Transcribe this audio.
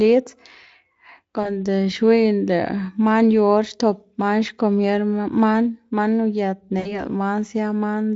lidz, konde xwiyná lëꞌ man yu or xtop man xkomier man, man uyët man sia man